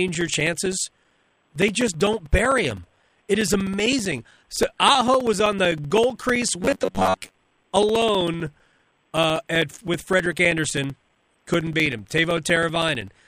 danger chances. They just don't bury them. It is amazing. So Aho was on the goal crease with the puck alone uh, at with Frederik Andersen. Couldn't beat him. Teuvo Teravainen